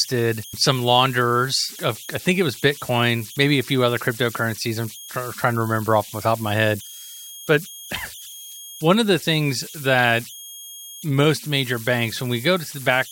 busted some launderers of, I think it was Bitcoin, maybe a few other cryptocurrencies. I'm tr- trying to remember off the top of my head, but one of the things that most major banks, when we go to the back